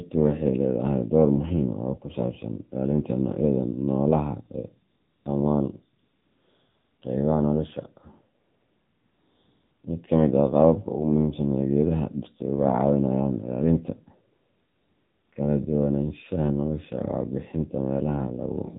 dhirtu waxay leedahay door muhiim ah oo ku saabsan ilaalinta noocyada noolaha ee dhammaan qaybaha nolosha. Mid ka mid ah qaababka ugu muhiimsan ee geedaha dhirtu uga caawinayaan ilaalinta kaladuwananshaha nolosha waa bixinta meelaha lagu